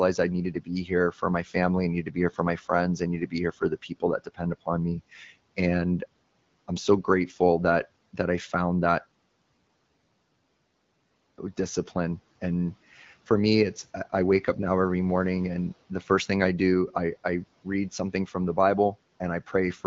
realized I needed to be here for my family, I needed to be here for my friends, I needed to be here for the people that depend upon me. And I'm so grateful that that I found that discipline. And for me, it's I wake up now every morning, and the first thing I do, I I read something from the Bible and I pray